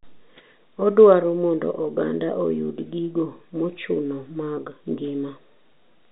Odwaro mondo oganda oyud gigo mochuno mag ngima.